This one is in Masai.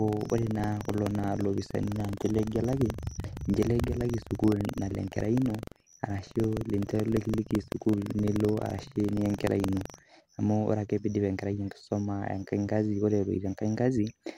ore kulo naa lopisaani laa ninche nikigelaki, ninche likigelaki sukuul nalo enkerai ino arashu ninche likiliki sukuul nigelu arashu niya enkerai ino amu ore ake pee idip enkerai enkisuma egasi eloito ekae gasi